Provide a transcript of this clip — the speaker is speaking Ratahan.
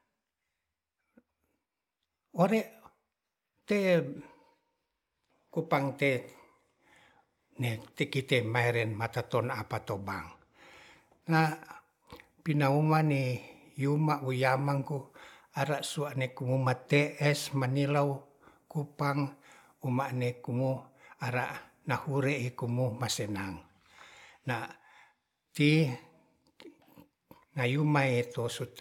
ore te kopang te ne ti kite maeren makaton apaton mang nga pinauman ne yuma uyamangku are suane' kuma te'es manilau kupang upane kumo ara nahure i kumu masenang na ti nayumae to